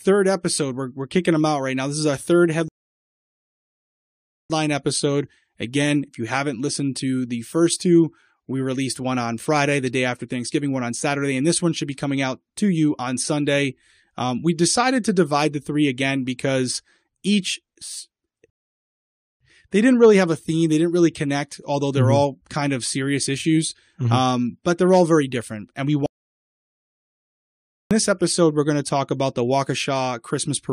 third episode. We're, we're kicking them out right now. This is our third headline episode. Again, if you haven't listened to the first two, we released one on Friday, the day after Thanksgiving, one on Saturday, and this one should be coming out to you on Sunday. Um, we decided to divide the three again because each they didn't really have a theme. They didn't really connect, although they're mm-hmm. all kind of serious issues. Mm-hmm. Um, but they're all very different, and we wanted this episode, we're going to talk about the Waukesha Christmas